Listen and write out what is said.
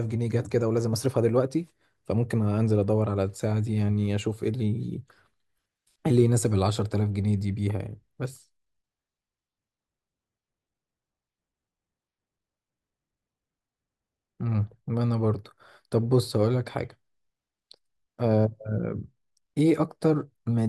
جنيه جت كده ولازم أصرفها دلوقتي فممكن أنزل أدور على الساعة دي يعني أشوف إيه اللي إيه اللي يناسب العشرة آلاف جنيه دي بيها يعني بس مم. أنا برضو طب بص هقولك حاجة آه، ايه اكتر